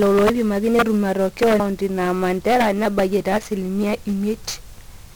lelo ooipimaki netum matokeo nepaasha enaa county naa mandera nabayie te asilimia imiet